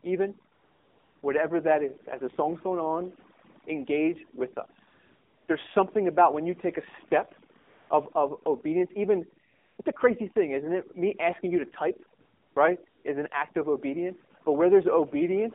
even, whatever that is, as the song's going on, engage with us. There's something about when you take a step of, of obedience, even, it's a crazy thing, isn't it? Me asking you to type, right, is an act of obedience. But where there's obedience,